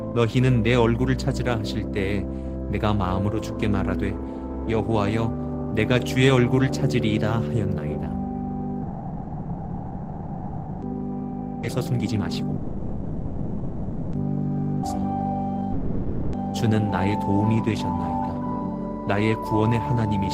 너희는 내 얼굴을 찾으라 하실 때에 내가 마음으로 주께 말하되 여호와여 내가 주의 얼굴을 찾으리이다 하였나이다. 내게서 숨기지 마시고 마소서. 주는 나의 도움이 되셨나이다. 나의 구원의